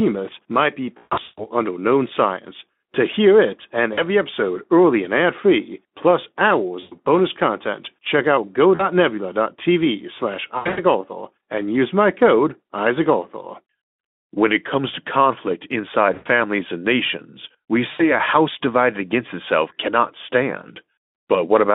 behemoths might be possible under known science. To hear it and every episode early and ad free, plus hours of bonus content, check out go.nebula.tv slash Isaac Arthur and use my code Isaac Arthur. When it comes to conflict inside families and nations, we say a house divided against itself cannot stand. But what about